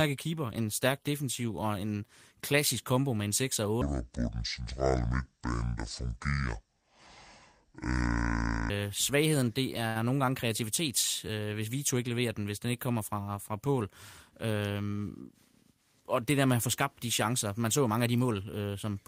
udmærket keeper, en stærk defensiv og en klassisk kombo med en 6 og 8 på den centrale midtbane, der fungerer. Øh, svagheden, det er nogle gange kreativitet, øh, hvis Vito ikke leverer den, hvis den ikke kommer fra, fra Pål. Øh, og det der med at få skabt de chancer, man så jo mange af de mål, øh, som